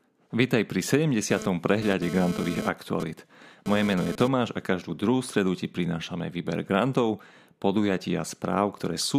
Vítaj pri 70. prehľade grantových aktualít. Moje meno je Tomáš a každú druhú stredu ti prinášame výber grantov, podujatí a správ, ktoré